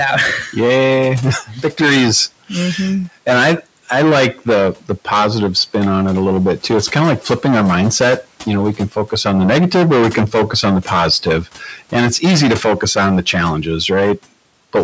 out. Yay. Victories. Mm-hmm. And I I like the the positive spin on it a little bit too. It's kind of like flipping our mindset. You know, we can focus on the negative or we can focus on the positive. And it's easy to focus on the challenges, right? But